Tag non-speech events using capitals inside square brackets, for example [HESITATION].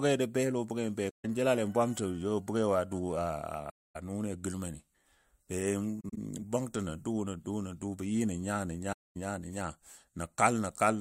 bʊge də be lɔ bʊge bekan jəlale [NOISE] bwamtə bʊge wo dʊʊ [HESITATION] nʊni a girmeni. Be bwangtən dʊʊ nən dʊʊ nən dʊʊ bə yɨ nən nya nən nya nya nən nya, nən kal nən kal